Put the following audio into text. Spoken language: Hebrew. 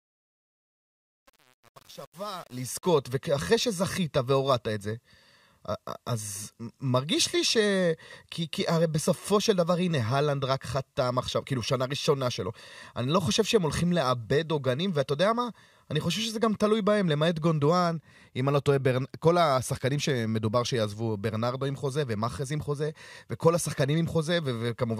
היא, היא, היא הכי קשה, המחשבה לזכות, ואחרי שזכית והורדת את זה, אז מרגיש לי ש... כי, כי הרי בסופו של דבר, הנה, הלנד רק חתם עכשיו, כאילו, שנה ראשונה שלו. אני לא חושב שהם הולכים לאבד עוגנים, ואתה יודע מה? אני חושב שזה גם תלוי בהם, למעט גונדואן, אם אני לא טועה, בר... כל השחקנים שמדובר שיעזבו, ברנרדו עם חוזה ומאחז עם חוזה, וכל השחקנים עם חוזה, ו- וכמובן